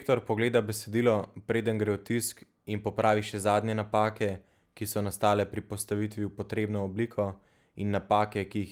pogleda besedilo, preden gre v tisk, in popravi še zadnje napake, ki so nastale pri postavitvi v potrebno obliko, in napake, ki jih